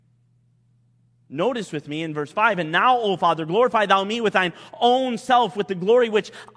Notice with me in verse 5 And now, O Father, glorify thou me with thine own self, with the glory which